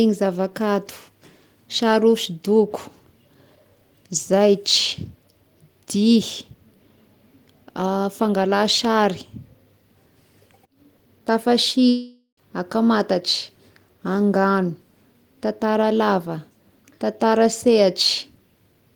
zava-kanto: sary hosodoko, zaitry, dihy, fangala sary, tafasiry, akamatatra, angano, tantara lava, tantara sehatry.